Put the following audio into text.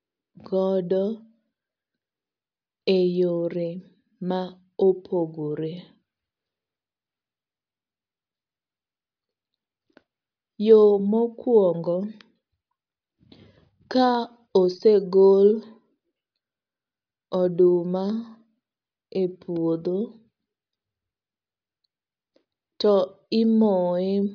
godo e yore ma opogore. Yo mokuongo ka osegol oduma e puodho to imoye